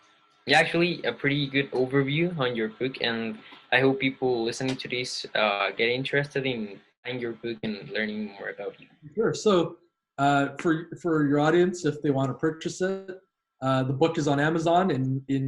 yeah, actually a pretty good overview on your book, and I hope people listening to this uh, get interested in buying your book and learning more about you. Sure. So uh, for for your audience, if they want to purchase it, uh, the book is on Amazon in in